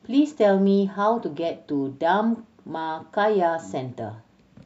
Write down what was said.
please tell me how to get to Dhammakaya Centre